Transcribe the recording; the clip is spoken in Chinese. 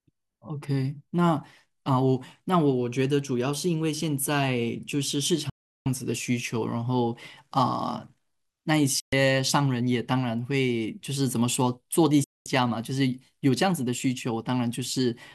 ？OK，那啊、我那我我觉得主要是因为现在就是市场样子的需求，然后啊、那一些商人也当然会就是怎么说坐地价嘛，就是有这样子的需求，当然就是